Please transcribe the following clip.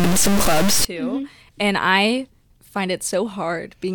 in some clubs too mm-hmm. and I find it so hard being